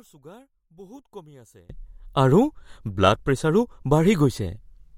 Sugar বহুত কমি আছে আৰু ব্লাড প্ৰেছাৰো বাঢ়ি গৈছে।